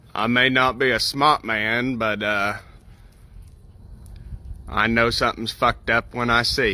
I may not be a smart man, but uh, I know something's fucked up when I see